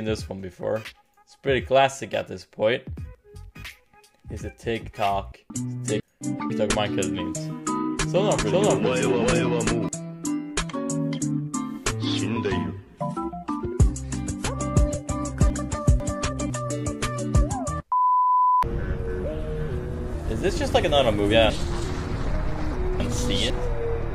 this one before. It's pretty classic at this point. It's a TikTok. It's TikTok Minecraft memes. So I'm not really good at this. Is this just like another movie I'm seeing?